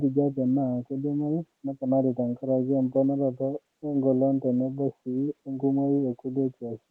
enkijiepe naa keidimayu neponari tenkaraki emponaroto engolon tenebo sii enkumoi ekulie kiasin